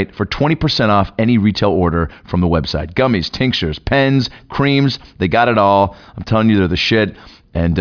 for 20% off any retail order from the website. Gummies, tinctures, pens, creams, they got it all. I'm telling you, they're the shit. And,